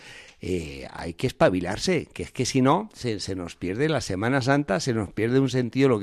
eh, hay que espabilarse, que es que si no, se, nos pierde la Semana Santa, se nos pierde un sentido lo